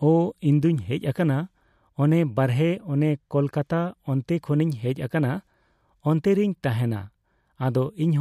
ᱳ ᱤᱧᱫᱩᱧ ᱦᱮᱡ ᱟᱠᱟᱱᱟ ᱚᱱᱮ ᱵᱟᱨᱦᱮ ᱚᱱᱮ ᱠᱚᱞᱠᱟᱛᱟ ᱚᱱᱛᱮ ᱠᱷᱚᱱᱤᱧ ᱦᱮᱡ ᱟᱠᱟᱱᱟ ᱚᱱᱛᱮᱨᱮᱧ ᱛᱟᱦᱮᱱᱟ ᱟᱫᱚ ᱤᱧᱦᱚᱸ